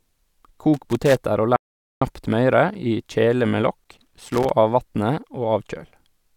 Kok poteter og knapt møyre i kjele med lokk, slå av vatnet og avkjøl.